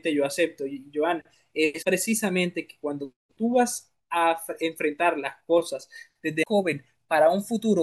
yo acepto, y Joan, es precisamente que cuando tú vas a f- enfrentar las cosas, desde joven para un futuro,